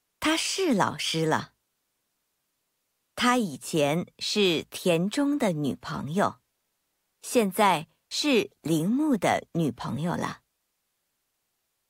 他是老师了。他以前是田中的女朋友，现在是铃木的女朋友了。